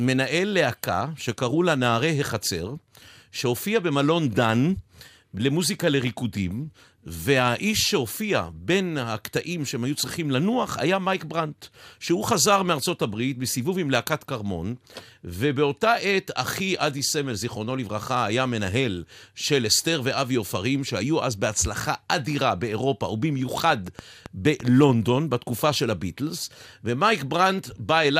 כמנהל להקה שקראו לה נערי החצר, שהופיע במלון דן למוזיקה לריקודים, והאיש שהופיע בין הקטעים שהם היו צריכים לנוח היה מייק ברנט, שהוא חזר מארצות הברית בסיבוב עם להקת כרמון, ובאותה עת אחי אדי סמל, זיכרונו לברכה, היה מנהל של אסתר ואבי עופרים, שהיו אז בהצלחה אדירה באירופה, ובמיוחד בלונדון בתקופה של הביטלס, ומייק ברנט בא אליי